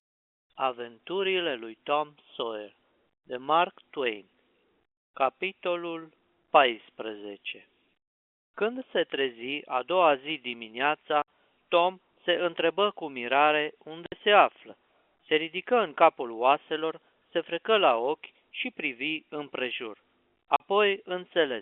Aventurile lui Tom Sawyer de Mark Twain Capitolul 14 Când se trezi a doua zi dimineața, Tom se întrebă cu mirare unde se află. Se ridică în capul oaselor, se frecă la ochi și privi împrejur. Apoi înțelese.